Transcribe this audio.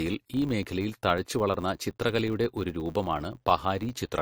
ഇടയിൽ ഈ മേഖലയിൽ തഴച്ചുവളർന്ന ചിത്രകലയുടെ ഒരു രൂപമാണ് പഹാരി ചിത്രകല.